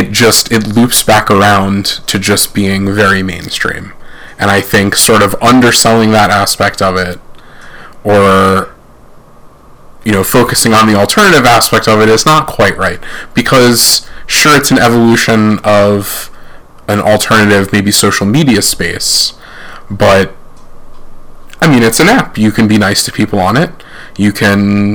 it just it loops back around to just being very mainstream and i think sort of underselling that aspect of it or you know focusing on the alternative aspect of it is not quite right because sure it's an evolution of an alternative maybe social media space but i mean it's an app you can be nice to people on it you can